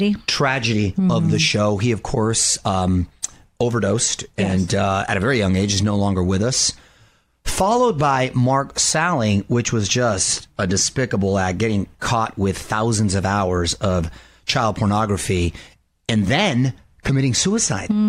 tragedy mm-hmm. of the mm-hmm. show. He, of course, um, overdosed yes. and uh, at a very young age is no longer with us followed by Mark Salling, which was just a despicable act, getting caught with thousands of hours of child pornography, and then committing suicide. Mm,